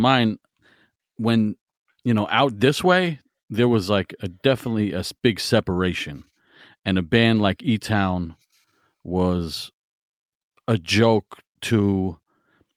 mind when you know out this way there was like a definitely a big separation, and a band like E Town was a joke to